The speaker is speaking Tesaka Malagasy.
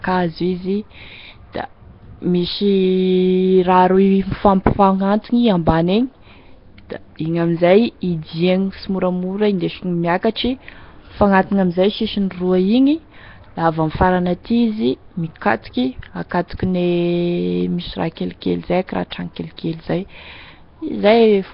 amin'ankazo izy, da misy raha roy, mifampifagnantogny ambany egny da igny amin'izay hidiagny simoramora miakatry mifagnantogny amin'izay sisiny roa igny, da avy amin'ny farany aty izy mikatoky, akatoky gne misy raha kelikely zay koa raha tragno kelikely zay, zay e